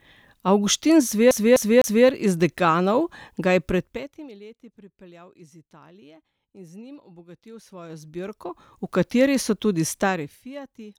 Avguštin Zver iz Dekanov ga je pred petimi leti pripeljal iz Italije in z njim obogatil svojo zbirko, v kateri so tudi stari fiati,